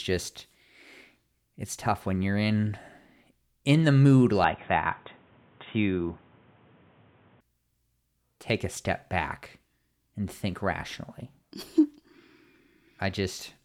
just, it's tough when you're in, in the mood like that to take a step back and think rationally. I just,